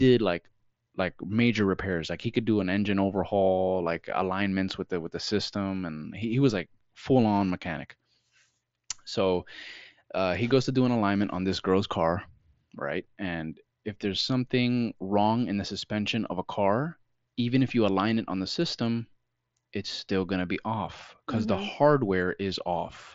did like like major repairs. Like he could do an engine overhaul, like alignments with the with the system, and he, he was like full-on mechanic. So uh, he goes to do an alignment on this girl's car, right? And if there's something wrong in the suspension of a car, even if you align it on the system, it's still going to be off because mm-hmm. the hardware is off.